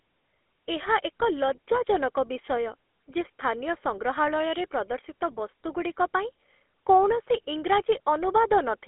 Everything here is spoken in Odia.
ଏହା ଏକ ଲଜ୍ଜାଜନକ ବିଷୟ ଯେ ସ୍ଥାନୀୟ ସଂଗ୍ରହାଳୟରେ ପ୍ରଦର୍ଶିତ ବସ୍ତୁଗୁଡ଼ିକ ପାଇଁ କୌଣସି ଇଂରାଜୀ ଅନୁବାଦ